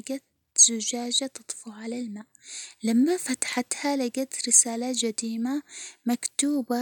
زجاجة تطفو على الماء، لما فتحتها لجت رسالة جديمة مكتوبة